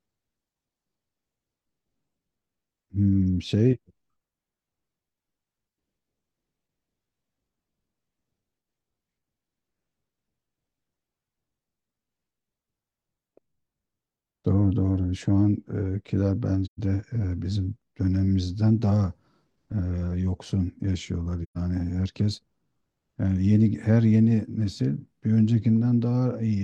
Hmm, şey doğru doğru. Şu ankiler bence de e, bizim dönemimizden daha e, yoksun yaşıyorlar. Yani herkes Yani yeni her yeni nesil bir öncekinden daha iyi